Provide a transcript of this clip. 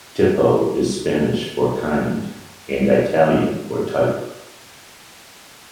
"Tipo" is Spanish for "kind", and Italian for "type".